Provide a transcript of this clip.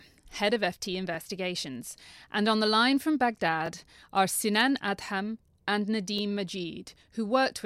head of FT investigations. And on the line from Baghdad are Sinan Adham and Nadim Majid, who worked